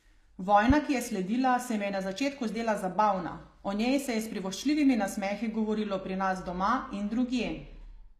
Vojna, ki je sledila, se mi je na začetku zdela zabavna, o njej se je s privoščljivimi nasmehi govorilo pri nas doma in drugje.